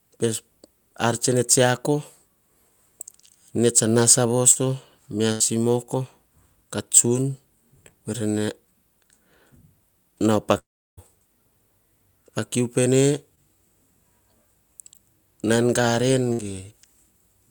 ar tsene tsiako, ene tsa nasavoso kah simoko kah tsun. Varene nau pah kiu pene nao en garen ge,